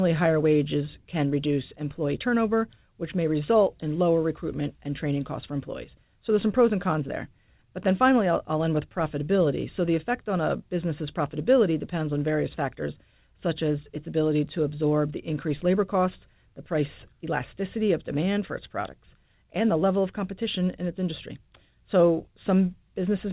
higher wages can reduce employee turnover which may result in lower recruitment and training costs for employees so there's some pros and cons there but then finally I'll, I'll end with profitability so the effect on a business's profitability depends on various factors such as its ability to absorb the increased labor costs the price elasticity of demand for its products and the level of competition in its industry so some businesses